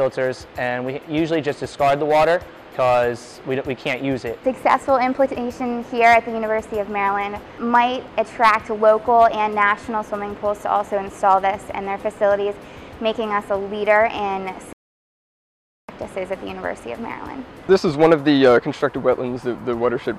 filters, and we usually just discard the water because we, we can't use it. Successful implementation here at the University of Maryland might attract local and national swimming pools to also install this in their facilities, making us a leader in practices at the University of Maryland. This is one of the uh, constructed wetlands that the watershed